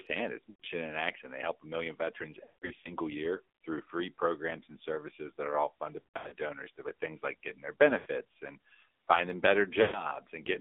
firsthand its mission in action. They help a million veterans every single year through free programs and services that are all funded by the donors. There things like getting their benefits and finding better jobs and getting